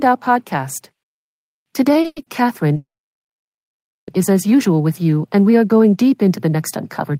podcast. Today, Catherine is as usual with you, and we are going deep into the next uncovered